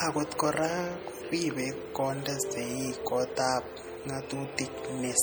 Akot kora koribe konde sei kotab ngatutik ne